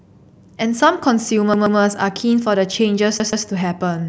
and some consumers are keen for the changes to happen